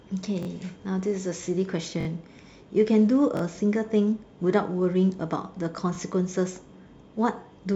okay now this is a silly question you can do a single thing without worrying about the consequences what do